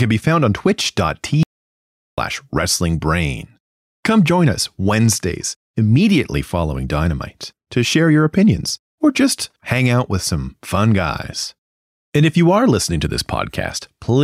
can be found on twitch.tv slash wrestlingbrain. Come join us Wednesdays immediately following Dynamite to share your opinions or just hang out with some fun guys. And if you are listening to this podcast,